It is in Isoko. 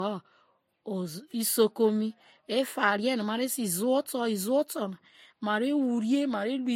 fra ye ofa izo oto̱ izo oto̱ na ma re ru